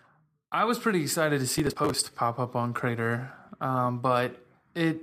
I was pretty excited to see this post pop up on Crater, um, but it